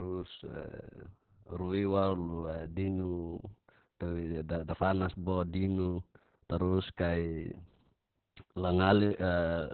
tarus ru i waluk dinu dawei dafanas bo dinu tarus kai langali a